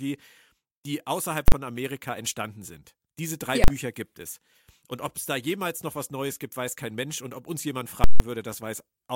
die außerhalb von Amerika entstanden sind. Diese drei ja. Bücher gibt es. Und ob es da jemals noch was Neues gibt, weiß kein Mensch. Und ob uns jemand fragen würde, das weiß auch